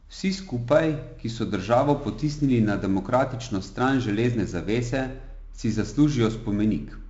Vsi skupaj, ki so državo potisnili na demokratično stran železne zavese, si zaslužijo spomenik.